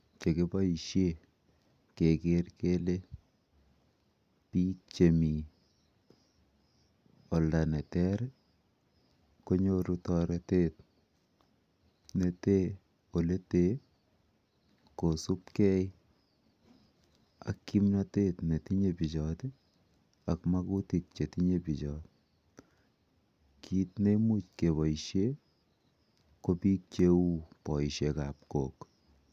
chekiboishe keker kele biik chemi olda neter, konytoru toretet nete oletee kosubkei ak kimnotet netinye bichot ak makutik chetinye bichot. Kit neimuch keboishe ko biik cheu boishekap kok.